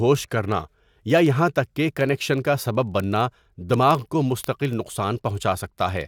ہوش کرنا یا یہاں تک کہ کنکشن کا سبب بننا دماغ کو مستقل نقصان پہنچا سکتا ہے۔